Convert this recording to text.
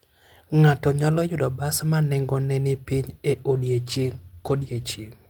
Ng'ato nyalo yudo bas ma nengone ni piny e odiechieng' kodiechieng'.